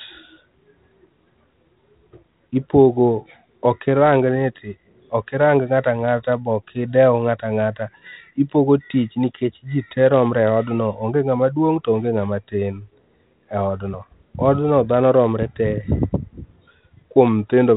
ipogo, okirang ni ati, okirang ng'ata ng'ata be okidew ng'ata ng'ata. Ipogo tich nikech jii tee romre e od no. Onge ng'ama duong' to onge ng'ama tin, e od no. Od no dhano romre tee kuom nyithindo